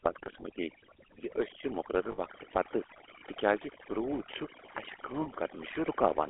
بدقسمتی ز أسۍ چھ مقرر وقتہٕ پتھ تکیاز رود چھ اسہ کٲم کرنہٕ نِشہٕ رکاوان۔